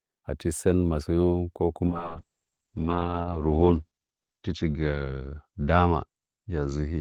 achi sɚn masɨnoh ko ku ma maa rohu hɨcha gɚ daa hiya